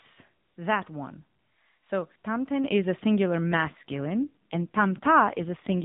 that one. So tamten is a singular masculine and tamta is a singular